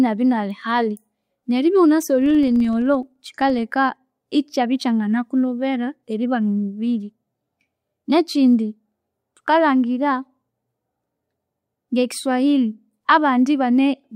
inabya inalhi halhi, neribya iwunasi olhulyime olho, kyikalheka ikyabya kyangana kulhobera eribana omubiri nekyindi thukalhangira nge kiswahili, abandi bane